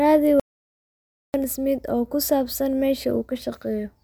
raadi john smith oo saabsan mesha uu kashaqeyo